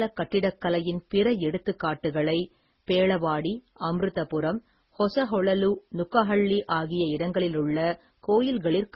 கட்டிடக்கலையின் பிற எடுத்துக்காட்டுகளை பேளவாடி அம்ருதபுரம் ஹொசஹொளலு நுக்கஹள்ளி ஆகிய இடங்களிலுள்ள கோயில்களிற்